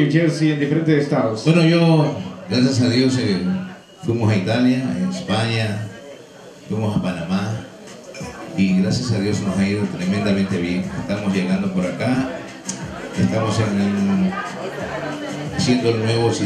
New Jersey, en diferentes estados. Bueno, yo, gracias a Dios, eh, fuimos a Italia, a España, fuimos a Panamá y gracias a Dios nos ha ido tremendamente bien. Estamos llegando por acá, estamos en haciendo el nuevo